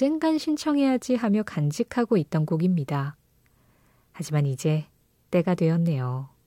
언젠간 신청해야지 하며 간직하고 있던 곡입니다. 하지만 이제 때가 되었네요.